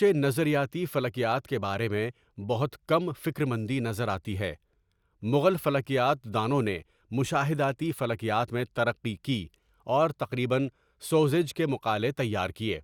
نظریاتی فلکیات کے بارے میں بہت کم فکر مندی نظر آتی ہے، مغل فلکیات دانوں نے مشاہداتی فلکیات میں ترقی کی اور تقریباً سو زیج کے مقالے تیار کیے۔